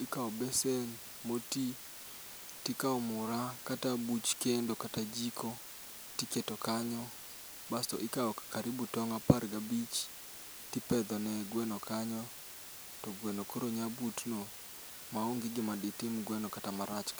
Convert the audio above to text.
ikawo besen mo ti, tikao mura kata jiko tiketo kanyo. Basto ikawo karibu tong' apar gabich, tipedho ne gweno kanyo. To gweno koro nya butno ma onge gima ditim gweno kata marach